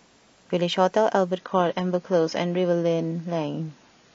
Village Hotel Albert Court Amber Close and Rivervale Lane